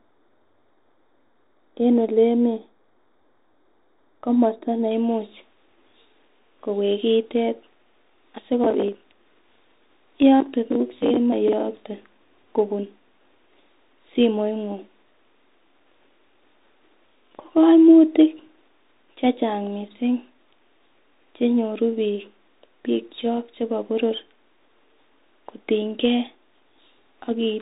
en olemii komosto neimuch koweki kiitet sikopit iyokte tukuk chemoi iyokte kobun simoingung ko koimutik chechang missing chenyoru bik bikyok chebo boror kotingee ak